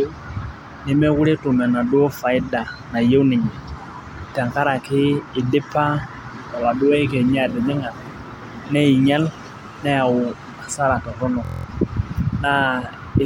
nemeekure etum enaduoo faida. nayieu ninye Tenkaraki idipa oladuoo yekenyi atijing'a neing'ial, neyau asara Torono. naa